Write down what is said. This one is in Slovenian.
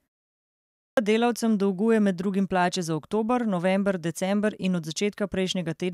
delavcem dolguje med drugim plače za oktober, november, december in od začetka prejšnjega